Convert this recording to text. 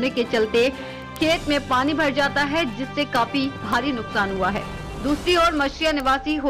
के चलते खेत में पानी भर जाता है जिससे काफी भारी नुकसान हुआ है दूसरी ओर मशिया निवासी